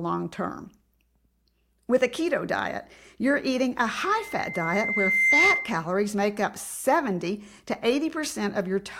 long term. With a keto diet, you're eating a high fat diet where fat calories make up 70 to 80% of your